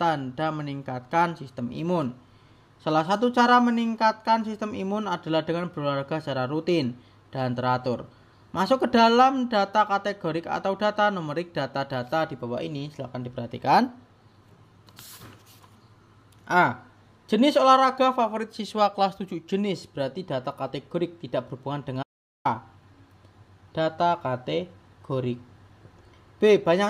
dan meningkatkan sistem imun Salah satu cara meningkatkan sistem imun adalah dengan berolahraga secara rutin dan teratur Masuk ke dalam data kategorik atau data numerik data-data di bawah ini. Silahkan diperhatikan. A. Jenis olahraga favorit siswa kelas 7 jenis berarti data kategorik tidak berhubungan dengan angka. Data kategorik. B. Banyaknya